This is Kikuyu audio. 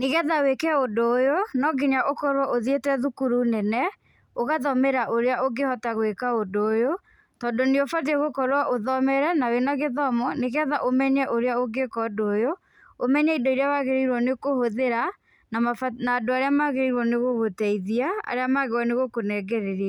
Nĩgetha wĩke ũndũ ũyũ no nginya ũkorwo ũthiĩte thukuru nene, ũgathomera ũrĩa ũngĩhota gwĩka ũndũ ũyũ. Tondũ nĩũbatie gũkorwo ũthomeire na wĩ na gĩthomo, nĩgetha ũmenye ũrĩa ũngĩka ũndũ ũyũ, ũmenye indo irĩa wagĩrĩirwo nĩ kũhũthĩra na andũ arĩa magĩrĩirwo gũgũteithia na arĩa magĩrĩirwo gũkũnengereria